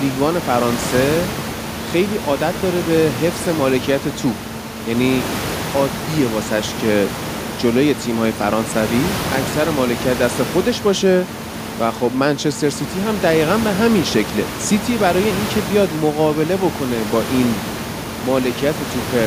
لیگوان فرانسه خیلی عادت داره به حفظ مالکیت توپ یعنی عادیه واسش که جلوی تیم های فرانسوی اکثر مالکیت دست خودش باشه و خب منچستر سیتی هم دقیقا به همین شکله سیتی برای اینکه بیاد مقابله بکنه با این مالکیت توپ